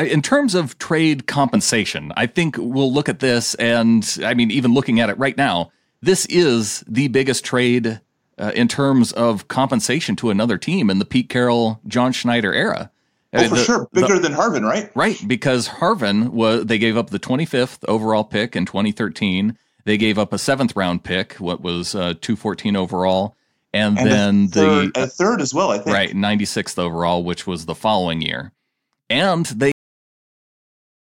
in terms of trade compensation, I think we'll look at this, and I mean, even looking at it right now, this is the biggest trade uh, in terms of compensation to another team in the Pete Carroll, John Schneider era. Oh, for the, sure, bigger the, than Harvin, right? Right, because Harvin was they gave up the 25th overall pick in 2013. They gave up a seventh round pick, what was uh, 214 overall, and, and then third, the third as well, I think. Right, 96th overall, which was the following year. And they